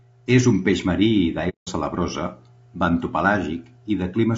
És un peix marí i d'aigua salabrosa, bentopelàgic i de clima